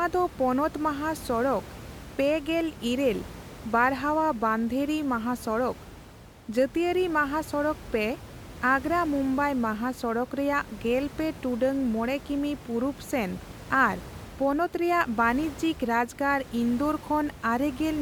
ᱫᱚ ᱯᱚᱱᱚᱛ ᱢᱟᱦᱟ ᱥᱚᱲᱚᱠᱼ᱓᱘ (ᱵᱟᱨᱣᱟᱦᱟᱼᱵᱟᱱᱫᱷᱮᱨᱤ ᱢᱟᱦᱟ ᱥᱚᱲᱚᱠ), ᱡᱟᱹᱛᱤᱭᱟᱹᱨᱤ ᱢᱟᱦᱟ ᱥᱚᱲᱚᱠᱼ᱓ (ᱟᱜᱽᱨᱟᱼᱢᱩᱢᱵᱟᱭ ᱢᱟᱦᱟ ᱥᱚᱲᱚᱠ) ᱨᱮᱭᱟᱜ ᱜᱮᱞᱯᱮ ᱴᱩᱰᱟᱹᱜ ᱢᱚᱲᱮ ᱠᱤᱢᱤ ᱯᱩᱨᱩᱵ ᱥᱮᱱ ᱟᱨ ᱯᱚᱱᱚᱛ ᱨᱮᱭᱟᱜ ᱵᱟᱹᱱᱤᱡᱽᱡᱤᱠ ᱨᱟᱡᱽᱜᱟᱲ ᱤᱱᱫᱳᱨ ᱠᱷᱚᱱ ᱟᱨᱮᱜᱮᱞ